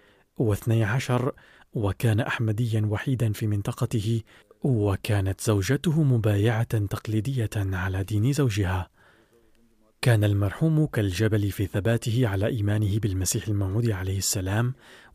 2012 وكان أحمديا وحيدا في منطقته وكانت زوجته مبايعة تقليدية على دين زوجها. كان المرحوم كالجبل في ثباته على إيمانه بالمسيح الموعود عليه السلام